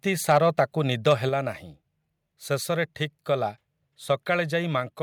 ରାତିସାର ତାକୁ ନିଦ ହେଲା ନାହିଁ, ଶେଷରେ ଠିକ୍ କଲା ସକାଳେ ଯାଇ